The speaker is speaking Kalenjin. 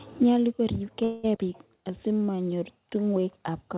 Nyalu koripkei piik asimanyor tung'wek ap